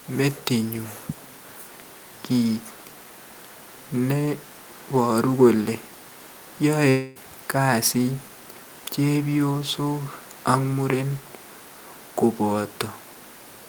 metinyun kit neiboru kole yoe kasit chepiyosok ak murenik koboto